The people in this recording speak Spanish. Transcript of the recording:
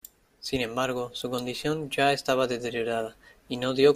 Sin embargo, su condición ya estaba deteriorada, y no dio